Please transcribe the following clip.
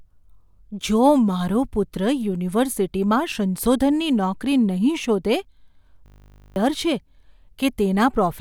જો મારો પુત્ર યુનિવર્સિટીમાં સંશોધનની નોકરી નહીં શોધે, ડર છે કે તેના